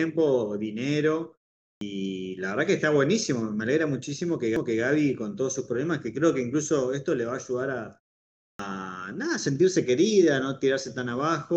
tiempo, dinero. Y la verdad que está buenísimo. Me alegra muchísimo que Gaby, con todos sus problemas, que creo que incluso esto le va a ayudar a, a nada, sentirse querida, no tirarse tan abajo